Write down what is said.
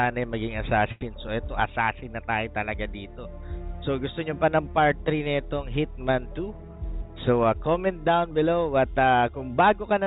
magsanay maging assassin. So ito assassin na tayo talaga dito. So gusto niyo pa ng part 3 nitong Hitman 2? So uh, comment down below at uh, kung bago ka na